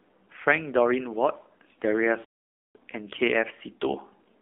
Frank Dorrington Ward Deirdre and K F Seetoh